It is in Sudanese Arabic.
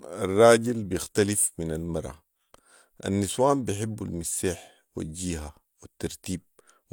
الراجل بيختلف من المره. النسوان بيحبوا المسيح والجيهه والترتيب